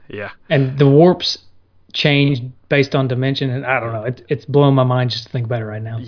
Yeah. And the warps change based on dimension, and I don't know. It, it's blowing my mind just to think about it right now.